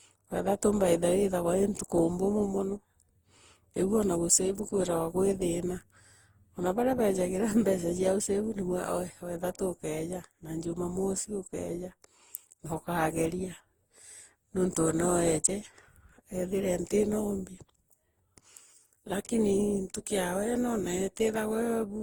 jwa ithatu by the way yiithagirwa uii ntuku mbumo mono igu ona gucibu kwithagirwa kwi thiina. Ona baria baijagira mbeca cia gucibu ndimuira gwe gwa ithatu ukaiyo na jumamosi ukaiya na ukageria nuntu noa aiye aithire nti nombi lakini ntuku weno naitithagirwa ibui